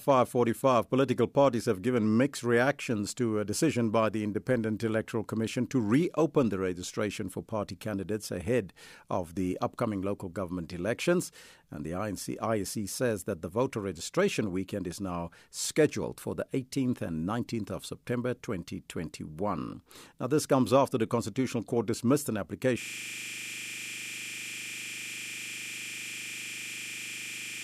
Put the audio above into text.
5:45. Political parties have given mixed reactions to a decision by the Independent Electoral Commission to reopen the registration for party candidates ahead of the upcoming local government elections, and the INC IEC says that the voter registration weekend is now scheduled for the 18th and 19th of September 2021. Now this comes after the Constitutional Court dismissed an application